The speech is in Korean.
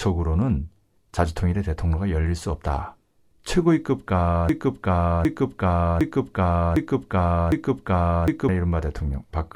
접촉으로는 자주통일의 대통령과 열릴 수 없다. 최고위급 간의 이른바 대통령,